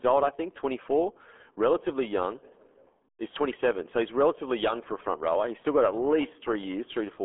old, I think, 24, relatively young. He's 27, so he's relatively young for a front rower. He's still got at least three years, three to four